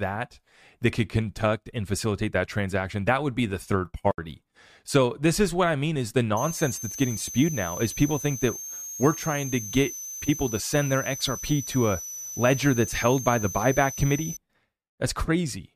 that that could conduct and facilitate that transaction that would be the third party so this is what i mean is the nonsense that's getting spewed now is people think that we're trying to get people to send their xrp to a ledger that's held by the buyback committee that's crazy